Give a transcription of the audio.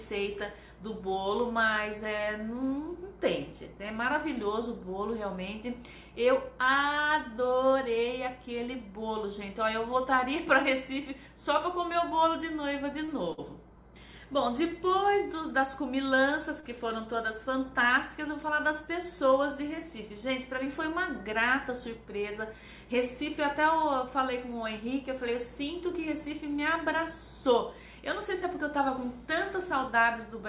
receita do bolo, mas é, não, não tem, gente. É maravilhoso o bolo, realmente. Eu adorei aquele bolo, gente. Ó, eu voltaria para Recife só para comer o bolo de noiva de novo. Bom, depois do, das cumilanças, que foram todas fantásticas, eu vou falar das pessoas de Recife. Gente, para mim foi uma grata surpresa. Recife, até eu falei com o Henrique, eu falei, eu sinto que Recife me abraçou. Eu não sei se é porque eu tava com tantas saudades do